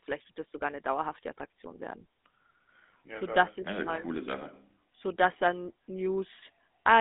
vielleicht wird das sogar eine dauerhafte Attraktion werden. Ja, so, das ist eine mal, coole Sache. So, das an News Ah